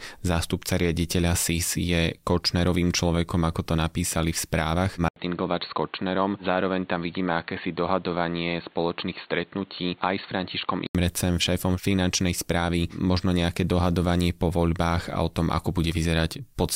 zástupca riaditeľa SIS je Kočnerovým človekom, ako to napísali v správach, Martin Glovač s Kočnerom. Zároveň tam vidíme akési dohadovanie spoločných stretnutí aj s Františkom Imrecem, šéfom finančnej správy, možno nejaké dohadovanie po voľbách a o tom, ako bude vyzerať v